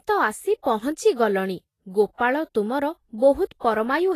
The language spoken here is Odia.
ତ'ଆସି ପହଁଚି ଗଲଣି, ଗୋପାଳ ତୁମର ବହୁତ୍ ପରମାୟୁ